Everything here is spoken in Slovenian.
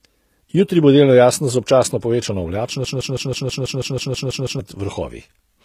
Jutri bo delno jasno z občasno povečano oblačnostjo, nad vrhovi.